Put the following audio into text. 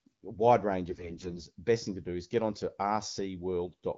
wide range of engines. Best thing to do is get onto rcworld.com.au